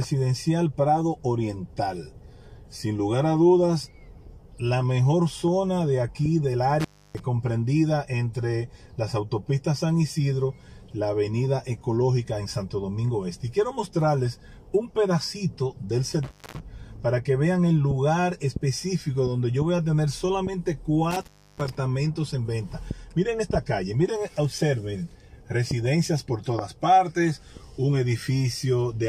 residencial Prado Oriental. Sin lugar a dudas, la mejor zona de aquí, del área comprendida entre las autopistas San Isidro, la avenida ecológica en Santo Domingo Este. Y quiero mostrarles un pedacito del sector para que vean el lugar específico donde yo voy a tener solamente cuatro apartamentos en venta. Miren esta calle, miren, observen, residencias por todas partes, un edificio de